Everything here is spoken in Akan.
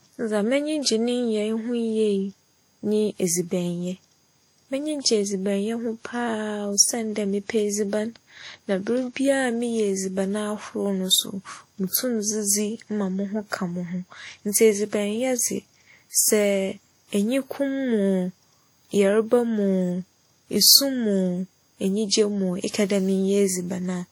Dza m'enyi gye ne nyɛe ho yie nye edzibanyɛ. M'enyi gye edzibanyɛ ho paa osiandɛ mepɛ edziban na ber biaa meyɛ edziban ahorow no so mutum dzidzi ma moho ka mo ho ntsi edzibanyɛ dze sɛ enyikom mu o, yarba mu o, isu mu o, enyigye mu o eka dɛ menyɛ edziban a